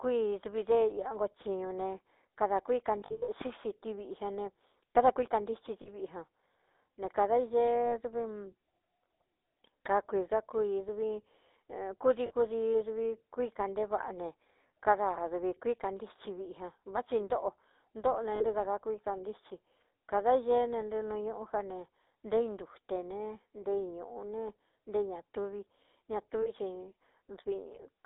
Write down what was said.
kúi duvi dée iꞌa ngo chiñu ne kadā kui síí si tí viꞌi ña ne káda kuí kantíti dií viꞌi jan ne kādā iee duví kakuī ká kui dkúdiku di duvi kúi ka ntéé vaꞌa ne káda duvī kui kantíthi viꞌi jan vá tsi ntōꞌo ntōꞌo ne ntɨɨ kada kuí kantítsi kādā ieé ne ntɨ nu ñuꞌu já ne nté intutēn ne nté iñūꞌu ne nté i ñā tuvi ñatuví si